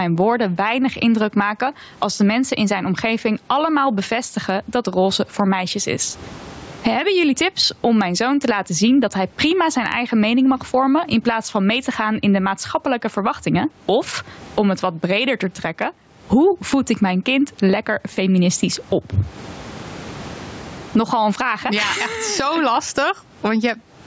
mijn woorden weinig indruk maken als de mensen in zijn omgeving allemaal bevestigen dat roze voor meisjes is. Hebben jullie tips om mijn zoon te laten zien dat hij prima zijn eigen mening mag vormen in plaats van mee te gaan in de maatschappelijke verwachtingen? Of, om het wat breder te trekken, hoe voed ik mijn kind lekker feministisch op? Nogal een vraag, hè? Ja, echt zo lastig want je hebt